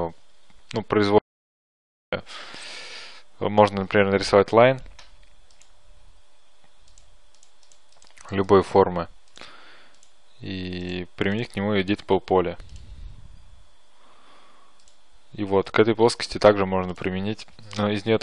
ну, произвольной Можно, например, нарисовать лайн любой формы и применить к нему editable поле. И вот, к этой плоскости также можно применить, но из нее